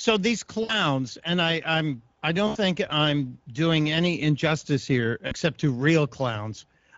So these clowns, and I, I'm I don't think I'm doing any injustice here, except to real clowns.